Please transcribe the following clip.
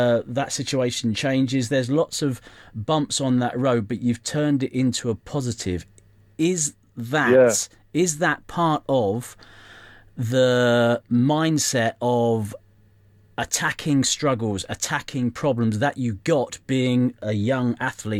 uh, that situation changes. There's lots of bumps on that road, but you've turned it into a positive. Is that yeah. is that part of the mindset of attacking struggles, attacking problems that you got being a young athlete,